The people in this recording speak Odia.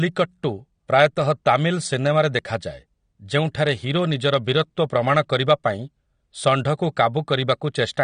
ଜଲିକଟ୍ଟୁ ପ୍ରାୟତଃ ତାମିଲ୍ ସିନେମାରେ ଦେଖାଯାଏ ଯେଉଁଠାରେ ହିରୋ ନିଜର ବୀରତ୍ୱ ପ୍ରମାଣ କରିବାପାଇଁ ଷଣ୍ଢକୁ କାବୁ କରିବାକୁ ଚେଷ୍ଟା